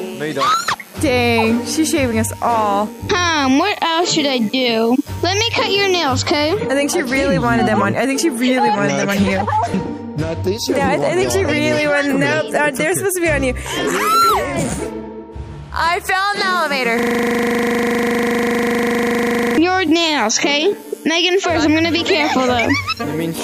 No, you don't. Dang, she's shaving us all. Um, what else should I do? Let me cut your nails, okay? I think she really wanted them on. I think she really wanted them on you. Not this year. No, I, th I think she really went. No, nope, oh, they're supposed to be on you. I found the elevator. I'm your nails, okay? Megan first. I'm gonna be careful though. You mean